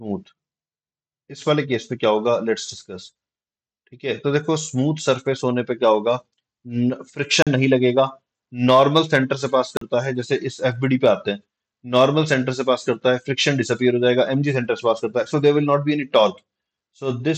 smooth इस वाले case पे क्या होगा लेट्स डिस्कस ठीक है तो देखो स्मूथ सरफेस होने पे क्या होगा फ्रिक्शन नहीं लगेगा नॉर्मल सेंटर से पास करता है जैसे इस एफबीडी पे आते हैं नॉर्मल सेंटर से पास करता है फ्रिक्शन डिसअपियर हो जाएगा एमजी सेंटर से पास करता है so they will not be any torque so this